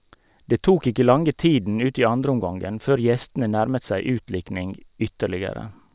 Det tok ikke lange tiden ut i andreomgangen før gjestene nærmet seg utlikning ytterligere.